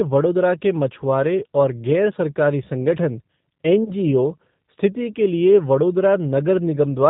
वडोदरा के मछुआरे और गैर सरकारी संगठन, एनजीओ स्थिति के लिए वडोदरा नगर निगम